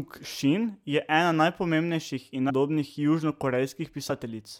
Šin je ena najpomembnejših in sodobnih južnokorejskih pisateljic.